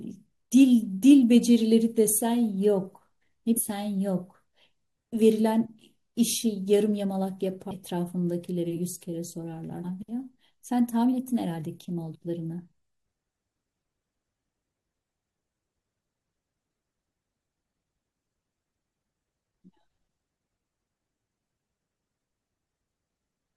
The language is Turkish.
dil dil becerileri desen yok. Ne desen yok verilen işi yarım yamalak yaparlar, etrafındakilere yüz kere sorarlar falan filan. Sen tahmin ettin herhalde kim olduklarını.